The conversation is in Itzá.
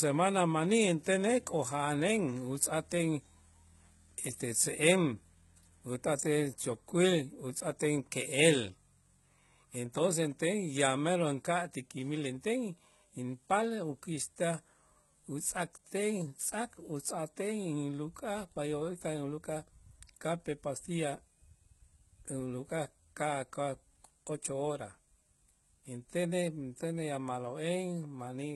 semana manij intenej k'oja'anen utz'ajten este se'en utatej chokwil utz'ajten ke'el, entonces inten ya mero inka'aj ti kimil inten inpaal ukäxtaj utz'ajten tz'ak utz'ajten inluk'aj b'ay orita inluk'aj kape pastilla inluk'aj cada cua ocho horas, intenej ya ma'lo'en manij